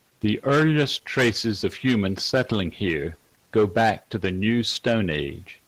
The earliest traces of humans settling here go back to the New Stone Age.